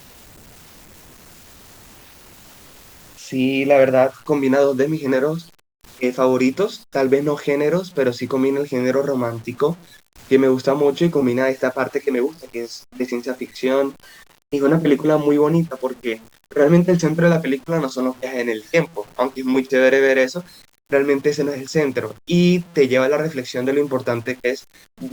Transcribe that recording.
Sí, la verdad, combina dos de mis géneros eh, favoritos, tal vez no géneros, pero sí combina el género romántico, que me gusta mucho y combina esta parte que me gusta, que es de ciencia ficción. es una película muy bonita porque realmente el centro de la película no son los viajes en el tiempo, aunque es muy chévere ver eso, realmente ese no es el centro. Y te lleva a la reflexión de lo importante que es